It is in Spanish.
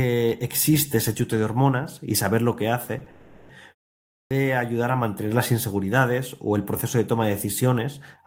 que existe ese chute de hormonas y saber lo que hace puede ayudar a mantener las inseguridades o el proceso de toma de decisiones